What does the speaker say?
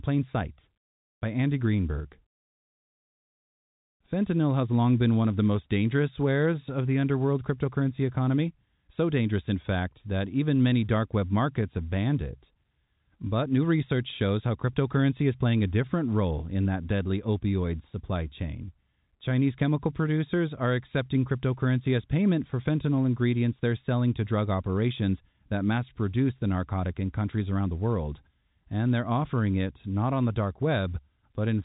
plain sight. By Andy Greenberg. Fentanyl has long been one of the most dangerous wares of the underworld cryptocurrency economy, so dangerous, in fact, that even many dark web markets have banned it. But new research shows how cryptocurrency is playing a different role in that deadly opioid supply chain. Chinese chemical producers are accepting cryptocurrency as payment for fentanyl ingredients they're selling to drug operations that mass produce the narcotic in countries around the world. And they're offering it not on the dark web, but in